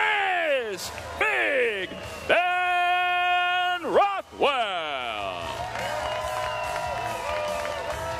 Here is Big Ben Rothwell.